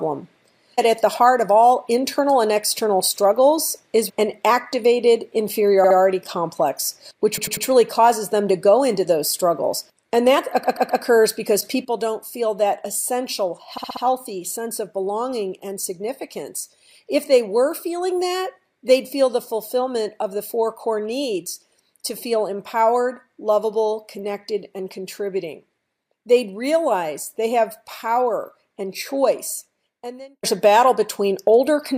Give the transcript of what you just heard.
That at the heart of all internal and external struggles is an activated inferiority complex, which really causes them to go into those struggles. And that occurs because people don't feel that essential, healthy sense of belonging and significance. If they were feeling that, they'd feel the fulfillment of the four core needs to feel empowered, lovable, connected, and contributing they'd realize they have power and choice. And then there's a battle between older